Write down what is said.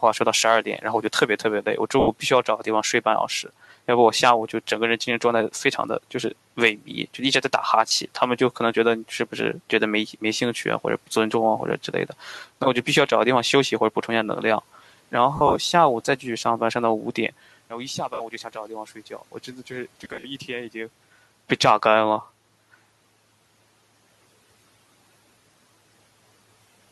话说到十二点，然后我就特别特别累，我中午必须要找个地方睡半小时，要不我下午就整个人精神状态非常的就是萎靡，就一直在打哈欠，他们就可能觉得你是不是觉得没没兴趣啊，或者不尊重啊，或者之类的，那我就必须要找个地方休息或者补充一下能量。然后下午再继续上班，上到五点，然后一下班我就想找个地方睡觉，我真的就是就感觉一天已经被榨干了。